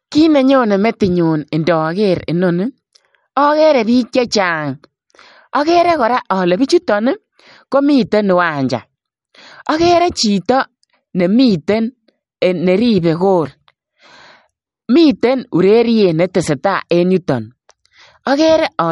Kiit ne nyonei metinyuun ndaker inoni ii agere biik che chaang agere kora ale bichutoon ii komiteen iwaanja agere chitoo nemiten neribei [goal] miten ureriet be tesetai en yutoon agere